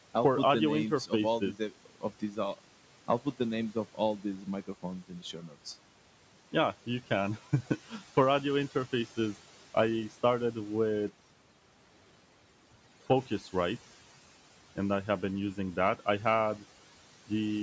I'll for audio the names interfaces of all these, of these are. Uh, I'll put the names of all these microphones in the show notes. Yeah, you can. For audio interfaces, I started with Focusrite, and I have been using that. I had